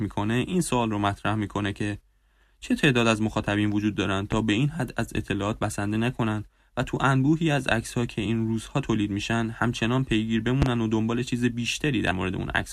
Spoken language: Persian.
میکنه این سوال رو مطرح میکنه که چه تعداد از مخاطبین وجود دارند تا به این حد از اطلاعات بسنده نکنند و تو انبوهی از عکس که این روزها تولید میشن همچنان پیگیر بمونن و دنبال چیز بیشتری در مورد اون عکس